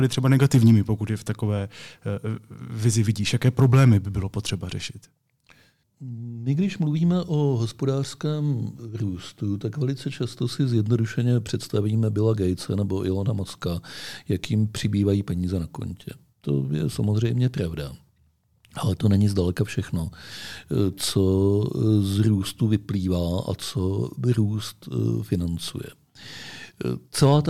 třeba negativními, pokud je v takové eh, vizi vidíš, jaké problémy by bylo potřeba řešit. My, když mluvíme o hospodářském růstu, tak velice často si zjednodušeně představíme Billa Gatesa nebo Ilona Moska, jakým přibývají peníze na kontě. To je samozřejmě pravda. Ale to není zdaleka všechno, eh, co eh, z růstu vyplývá a co růst eh, financuje. Celá